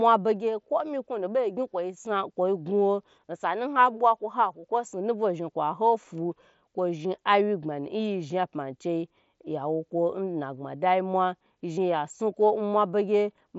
ko miknunu boi gye koi gwuho osanu habwako haku kosnu nubwu zhni kwaho fwu kozhni awye gbmanu n yizhi pma chi yawoko na gbmadai mwa yizhni ya snuko mubegyi